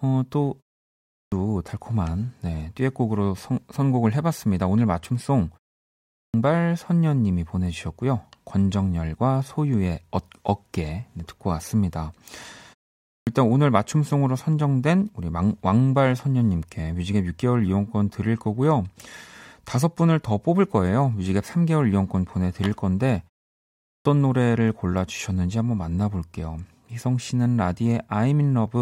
어, 또 아주 달콤한 네, 듀엣곡으로 선, 선곡을 해봤습니다. 오늘 맞춤송 왕발 선녀님이 보내주셨고요. 권정열과 소유의 어, 어깨 네, 듣고 왔습니다. 일단 오늘 맞춤송으로 선정된 우리 왕발 선녀님께 뮤직앱 6개월 이용권 드릴 거고요. 다섯 분을 더 뽑을 거예요. 뮤직앱 3개월 이용권 보내드릴 건데, 어떤 노래를 골라주셨는지 한번 만나볼게요. 희성 씨는 라디의 I'm in love